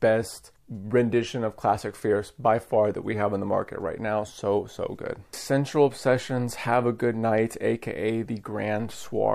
best rendition of Classic Fierce by far that we have in the market right now. So, so good. Scentual Obsessions, Have a Good Night, aka the Grand Soir